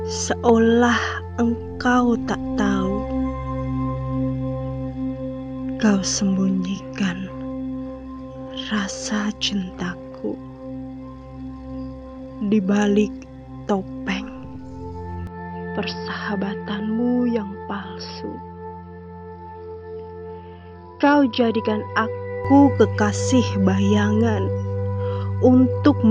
seolah engkau tak tahu. Kau sembunyikan rasa cintaku di balik topeng persahabatanmu yang palsu. Kau jadikan aku kekasih bayangan untuk